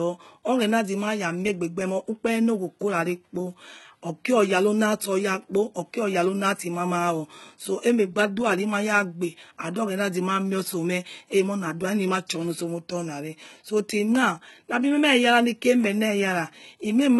yo lara mie aigbe mo ukpere logwo da kura re kpo okiri ogaro naso ya kpo ekiri oyaro nasemie ho chi hama wo achia'a lima ya gbe and oghena zema mio oloso mie. lohi ma chio olu sumotona re na habi meme yara lime wa yara